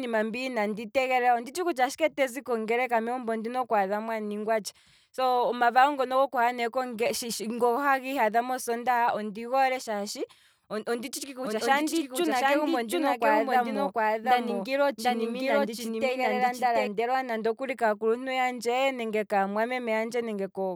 iinima mbi inandi tegelela, onditshi kutya shi ike andizi kongeleka ondina okwaadha mwa ningwa tsha, omavalo ngono goku ha nekongeleka, haga ihadha mosondaha, ondi goole shashi onditshi ike kutya sho tandi tshuna kegumbo, ondina okwaadha mo nda ningilwa otshiima inandi tshi tegelela, nda alndelwa nande okuli kaakuluntu yandje, kaamwameme yandje nenge